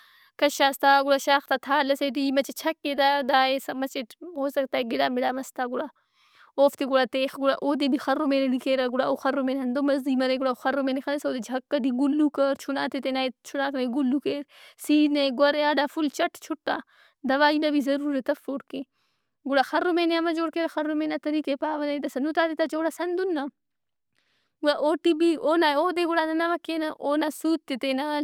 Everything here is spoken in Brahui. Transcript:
کشّاس تا گڑا شاغ تا تھال ئسے ٹی مچہ چکّے تا، دا ئے سا مچٹ ہو سکتا ہے گڑامڑا مس تا گُڑا۔ اوفت ئے گُڑا تِخ گڑا اودے بھی خرمین ئٹی کیرہ گُڑا او خرمین ہندن مزہی مریک۔ گڑا خرمین ئے خنسہ اودے جھکہ ٹی گُلو کر۔ چُنا ت ئے تینا ہیت، چناک نا گلّو کیر۔ سینہ ئے گَور ئے اڈا فل چٹ چُٹا۔ دوائی نا بھی ضرورت اف اوڑکہ۔ گڑا خرمین ئے امہ جوڑ کیرہ۔ خرمین نا طریقہ ئے پاوہ نمے۔ داسا نُتات ئے تا جوڑاس ہندن نا۔ گڑا اوٹی بھی اونا اودےگڑا نن امہ کینہ اونا سُوت ئے